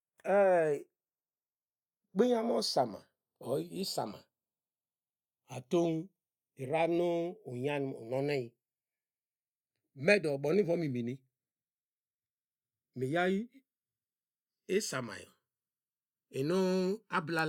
E- eh kpenyan osoma isama atown rar nu uny nyonen medo bonu vonu mene mi yaw ismanyo inu ablala